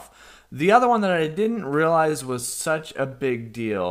itself. The other one that I didn't realize was such a big deal